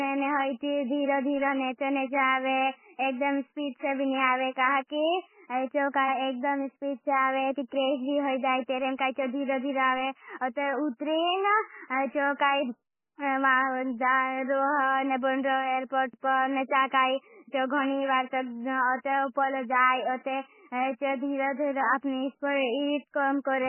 न है। ती धीर धीर नेच नेच आवे। एकड़म स्पीट से भी न आवे क तेर हेम काई। जो धीर धीर आवे अते उतरते जा रोह न बंड्र पर न चाकाई। जो घणी बार से तकते अते उपर जाए। अते जो धीर धीर अपनै इसप्यो इट कउम करें।